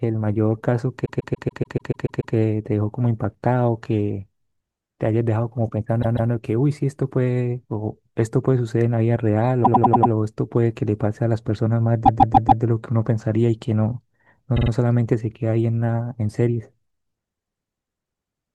el mayor caso que te dejó como impactado, que te hayas dejado como pensando que, uy, sí, esto puede, o esto puede suceder en la vida real, o esto puede que le pase a las personas más de lo que uno pensaría y que no, no solamente se queda ahí en la, en series.